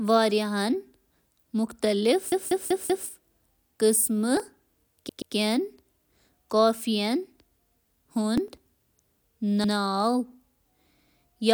مشروبات یُس روُزِتھ، زٔمیٖنی کافی سیٖمَو سۭتۍ بناونہٕ چھُ یِوان۔ کافی ہنٛد کینٛہہ